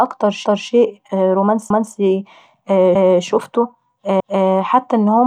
اكتر شيء رومنسي شوفته حتى لحد ما